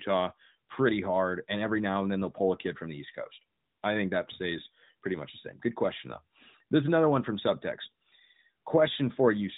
Utah pretty hard, and every now and then they'll pull a kid from the East Coast. I think that stays pretty much the same. Good question though. There's another one from Subtext question for you